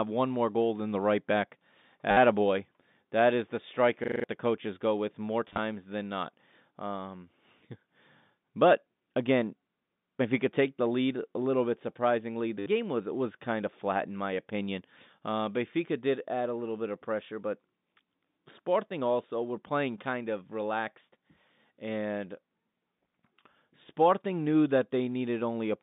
have one more goal than the right back. Attaboy. That is the striker the coaches go with more times than not. Um, but again, if he could take the lead a little bit surprisingly, the game was was kind of flat in my opinion. Uh, Benfica did add a little bit of pressure, but Sporting also were playing kind of relaxed and Sporting knew that they needed only a